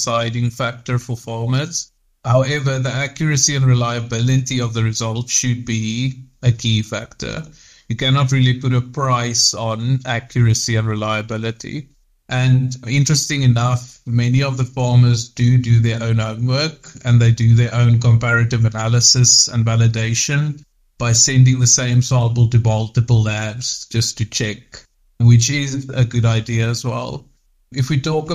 deciding factor for farmers. However, the accuracy and reliability of the results should be a key factor. You cannot really put a price on accuracy and reliability. And interesting enough, many of the farmers do do their own homework and they do their own comparative analysis and validation by sending the same sample to multiple labs just to check, which is a good idea as well. If we talk